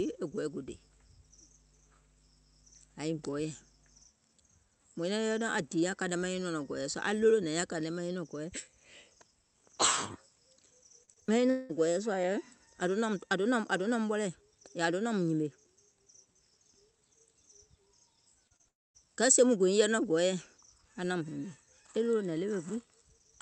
e gɔɛɛ gò dè aŋ nyiŋ gɔɔyɛ̀, mùŋ nyɛnɛŋ yɛi nɔŋ aŋ dìì nyaŋ kàìŋ nyaŋ maŋ nyiŋ nɔŋ gɔ̀ɔ̀yɛ̀ sùȧ, aŋ ɗolònɛ̀ŋ nyaŋ kȧìŋ nyaŋ maŋ nyiŋ nɔŋ gɔɔyɛ̀, ȧŋ do nȧum ɓɔlɛ̀ɛ̀, ȧŋ do nȧum nyìmè, kɛɛ sèè muŋ gò nyiŋ yɛi nɔŋ gɔɔyɛ̀, aŋ naȧum nyìmè, e ɗolònɛ̀ŋ ɗewe gbiŋ wo